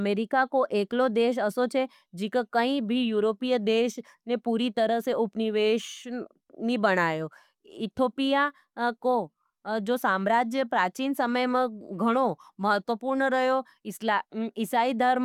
अमेरिका को एकलो देश असो है जिको काई भी यूरोपिय देश ने पूरी तरह से उपनिवेश नी बनायो। इतोपिया को जो साम्राज्य प्राचीन समय में गणो महतोपूर्ण रहयो, इसाई धर्म